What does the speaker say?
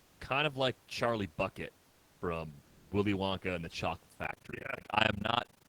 kind of like Charlie Bucket from Willy Wonka and the Chocolate Factory. Yeah. Like I am not